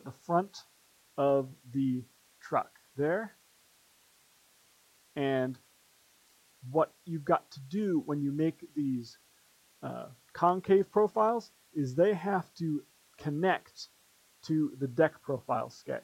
the front of the truck there. And what you've got to do when you make these uh, concave profiles is they have to connect to the deck profile sketch.